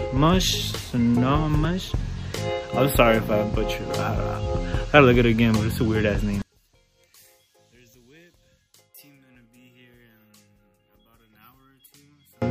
mush, snow mush. I'm sorry if I butchered. I, gotta look at it again, but it's a weird ass name. There's the whip. Team gonna be here in about an hour or two, something